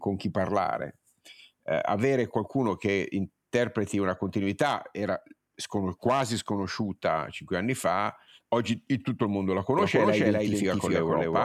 con chi parlare. Eh, avere qualcuno che interpreti una continuità era scon- quasi sconosciuta cinque anni fa, oggi tutto il mondo la conosce e la identifica con l'Europa.